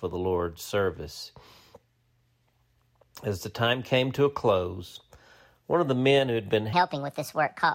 the Lord's service. As the time came to a close, one of the men who had been helping with this work caught